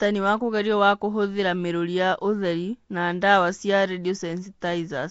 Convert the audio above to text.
wa kũgerio wa kũhũthĩra mĩrũri ya ũtheri na ndawa cia radiosensitizers.